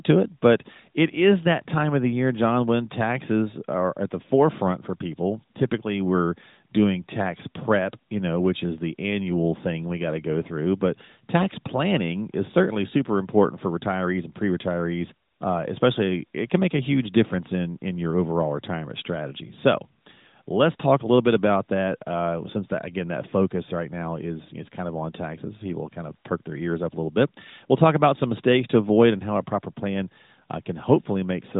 to it. But it is that time of the year, John, when taxes are at the forefront for people. Typically, we're doing tax prep, you know, which is the annual thing we got to go through. But tax planning is certainly super important for retirees and pre retirees. Uh, especially, it can make a huge difference in, in your overall retirement strategy. So, Let's talk a little bit about that, uh, since that again that focus right now is is kind of on taxes. People kind of perk their ears up a little bit. We'll talk about some mistakes to avoid and how a proper plan uh, can hopefully make some